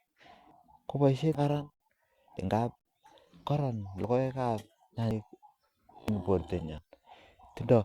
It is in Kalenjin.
keboishe nekararan ako kararan boishet ab nyanyek eng bortonyo